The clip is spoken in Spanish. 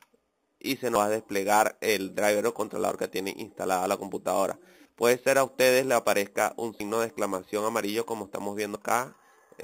y se nos va a desplegar el driver o controlador que tiene instalada la computadora. Puede ser a ustedes le aparezca un signo de exclamación amarillo como estamos viendo acá,